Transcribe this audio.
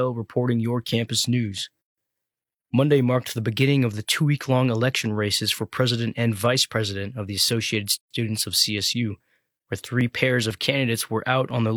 reporting your campus news. Monday marked the beginning of the two week long election races for president and vice president of the Associated Students of CSU where three pairs of candidates were out on the